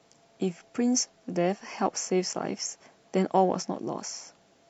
if Prince's death helps save lives then all was not lost